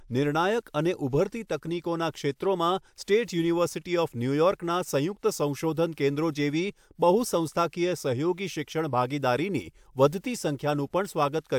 નિર્ણાયક અને ઉભરતી તકનીકોના ક્ષેત્રોમાં સ્ટેટ યુનિવર્સિટી ઓફ ન્યૂયોર્કના સંયુક્ત સંશોધન કેન્દ્રો જેવી બહુ સંસ્થાકીય સહયોગી શિક્ષણ ભાગીદારીની વધતી સંખ્યાનું પણ સ્વાગત